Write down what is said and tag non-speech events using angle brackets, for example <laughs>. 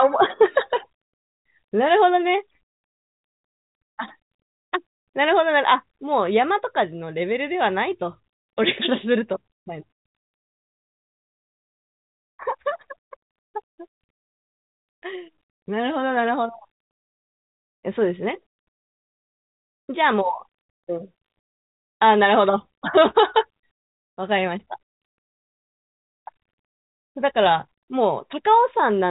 おも <laughs> なるほどね。あ、なるほどなる。あ、もう山とかのレベルではないと。俺からすると。はい。なるほど、なるほど。え、そうですね。じゃあもう、うんあ、なるほど。わかりました。だから、もう、高尾山な